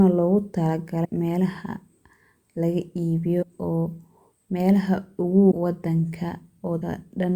loogu talagalay meelaha laga iibiyo oo meelaha ugu wadanka oo dhan